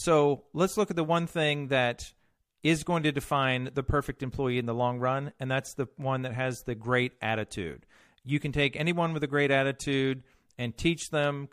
So let's look at the one thing that is going to define the perfect employee in the long run, and that's the one that has the great attitude. You can take anyone with a great attitude and teach them,